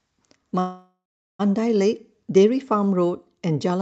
Mandai Lake Dairy Farm Road and Jalan